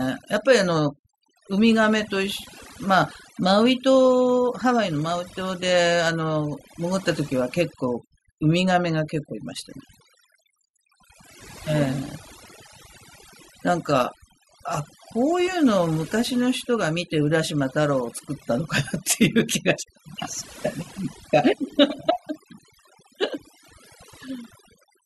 ね。やっぱりあの、ウミガメと一緒、まあ、マウイ島、ハワイのマウイ島で、あの、潜った時は結構、ウミガメが結構いましたね。ええ。なんか、あ、こういうのを昔の人が見て浦島太郎を作ったのかなっていう気がした。